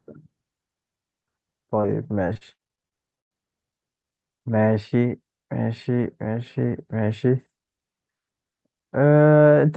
طيب ماشي ماشي ماشي ماشي ماشي أه، انت